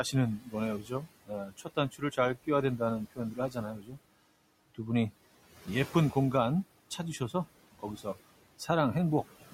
시작하시는 거네요. 그죠? 네, 첫 단추를 잘 끼워야 된다는 표현들을 하잖아요. 그죠? 두 분이 예쁜 공간 찾으셔서 거기서 사랑, 행복